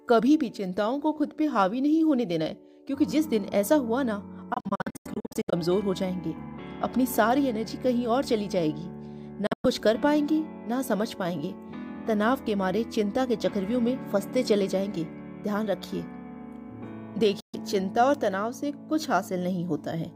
कभी भी चिंताओं को खुद पे हावी नहीं होने देना है क्योंकि जिस दिन ऐसा हुआ ना आप मानसिक रूप से कमजोर हो जाएंगे अपनी सारी एनर्जी कहीं और चली जाएगी ना कुछ कर पाएंगे ना समझ पाएंगे तनाव के मारे चिंता के चक्रव्यूह में फंसते चले जाएंगे ध्यान रखिए देखिए चिंता और तनाव से कुछ हासिल नहीं होता है